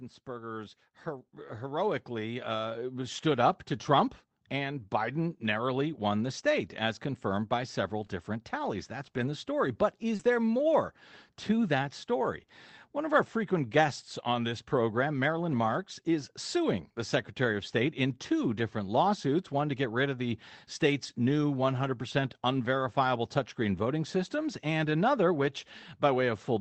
Raffensperger's her- heroically uh, stood up to Trump and Biden narrowly won the state, as confirmed by several different tallies. That's been the story. But is there more to that story? One of our frequent guests on this program, Marilyn Marks, is suing the Secretary of State in two different lawsuits one to get rid of the state's new 100% unverifiable touchscreen voting systems, and another, which, by way of full